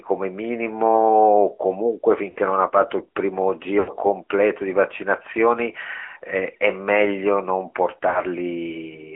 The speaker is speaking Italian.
come minimo, o comunque finché non ha fatto il primo giro completo di vaccinazioni, eh, è meglio non portarli